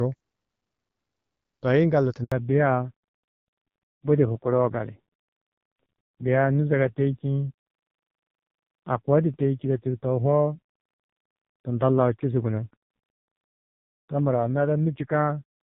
toi yiŋgaldu tunda bîa-ã budi hukuroo gali, Bîa nû zaga teî čîĩ, a koo di teî čîde tûrtu tohoo tunda lau čûsu gunú, to muro anna ada nû čûkã